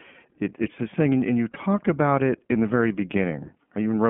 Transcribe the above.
it, it's this thing, and, and you talked about it in the very beginning. I even wrote